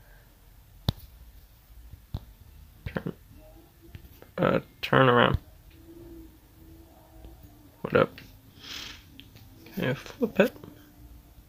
Uh, turn around. What up? flip it.